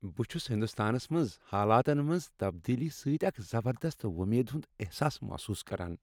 بہٕ چھس ہندوستانس منٛز حالاتن منٛز تبدیلی سۭتۍ اکھ زبردست وۄمید ہنٛد احساس محسوس کران۔